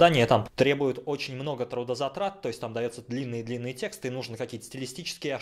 задания там требуют очень много трудозатрат, то есть там дается длинные-длинные тексты, и нужно какие-то стилистические